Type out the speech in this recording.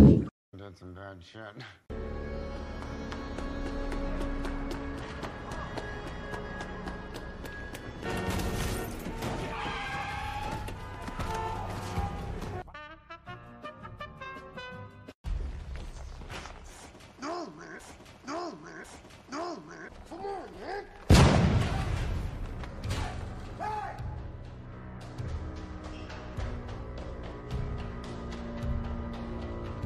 did some bad shit. No, man! No, man! No, man! Come on, man!